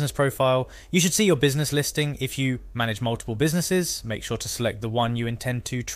profile. You should see your business listing. If you manage multiple businesses, make sure to select the one you intend to